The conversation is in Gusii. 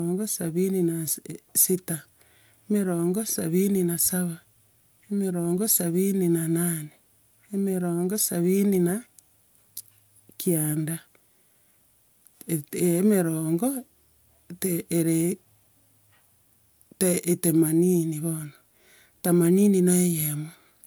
sabini na si- e- sita, emerongo sabini na saba, emerongo sabini na nane, emerongo sabini na kianda, et- emerongo, te- ere ete- themanini bono, themanini na eyemo,